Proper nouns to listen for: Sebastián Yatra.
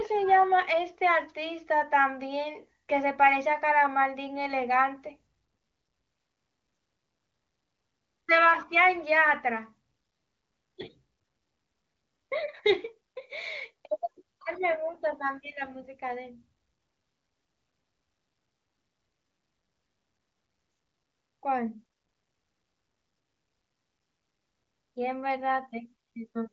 se llama este artista también que se parece a Calamardín Elegante? Sebastián Yatra. Ay, Me gusta también la música de él. ¿Cuál? Y en verdad, te-